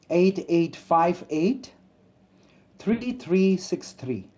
eight eight five eight three three six three